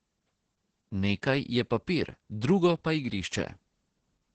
Nekaj je papir, drugo pa igrišče.